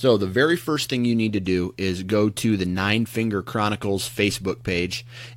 So, the very first thing you need to do is go to the Nine Finger Chronicles Facebook page